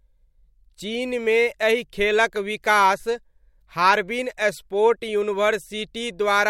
चीनमे एहि खेलक विकास, हार्बिन स्पोर्ट यूनिवर्सिटी द्वारा